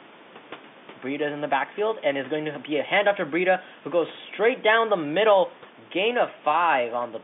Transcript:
Breida is in the backfield and is going to be a handoff to Breida, who goes straight down the middle, gain of five on the